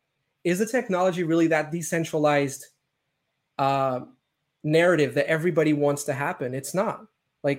is the technology really that decentralized? Uh, narrative that everybody wants to happen. It's not like